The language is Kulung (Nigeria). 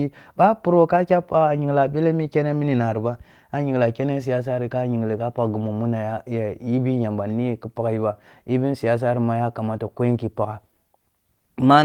yi, ba puroh ka kyah pagha a yinghle a mi kene mini nari ba ka yingla a kene siyasa ri ka yingle ka pagh ghi muna yamba neh ki paghbi ba, ewen siyasa ri ma ya kamata koyen ki pagha, manang